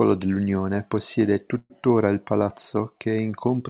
dell'Unione possiede tuttora il palazzo, che è in